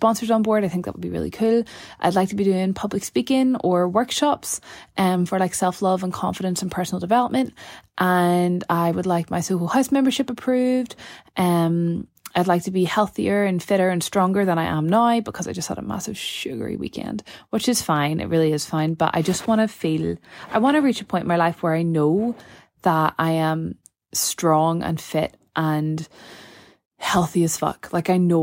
sponsors on board. I think that would be really cool. I'd like to be doing public speaking or workshops, um, for like self love and confidence and personal development. And I would like my Soho House membership approved. Um, I'd like to be healthier and fitter and stronger than I am now because I just had a massive sugary weekend, which is fine. It really is fine. But I just want to feel, I want to reach a point in my life where I know that I am strong and fit and healthy as fuck. Like I know